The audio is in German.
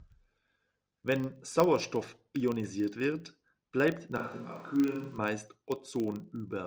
Wenn Sauerstoff ionisiert wird, bleibt nach dem Abkühlen meist Ozon über.